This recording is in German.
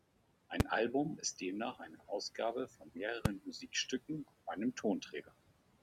Ein Album ist demnach eine Ausgabe von mehreren Musikstücken auf einem Tonträger.